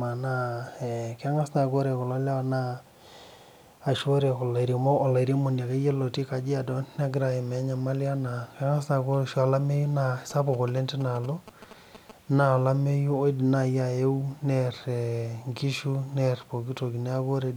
naa kengas aaku ore kulo lewa naa ashu ore ilaremok, ilaremoni ake iyie lotii Kajiado negira aimaa inyamali anaa engas aaku ore oshi olameiyu naa sapuk oleng tenialo, naa olameiyu oidim nai aeu near enkishu, near pooki toki naaku ore